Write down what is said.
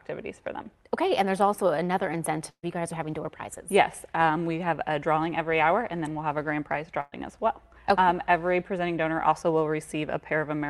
activities for them. Okay, and there's also another incentive. You guys are having door prizes. Yes, um, we have a drawing every hour, and then we'll have a grand prize drawing as well. Okay. Um, every presenting donor also will receive a pair of